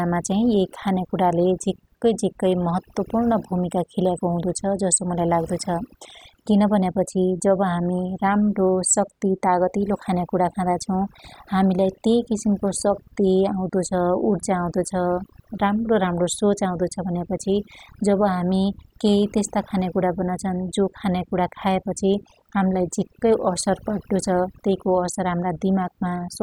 कुणामा चाइ यै खान्याकुणाले झिक्कै झिक्कै महत्वपुर्ण भुमिका खेल्याको हुदो छ जसो मुलाई लाग्दो छ । किन भन्यापछी जब हामी राम्णो शक्त्ती तागतीलो खान्याकुणा खादा छु हामिलाई त्यइ किसिमको शक्त्ति आउदो छ उर्जा आउदो छ राम्णो राम्णो सोच आउदो छ भन्यापछि जब हामी कहि त्यस्ता खानेकुणा पन छन जो खान्याकुणा खायापछि हाम्लाई झिक्कै असर पड्डो छ । त्यईको असर हाम्रो दिमागमा,